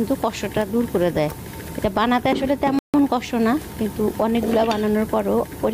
কিন্তু কষ্টটা দূর করে দেয় এটা বানাতে আসলে তেমন কষ্ট না কিন্তু অনেকগুলো বানানোর পরও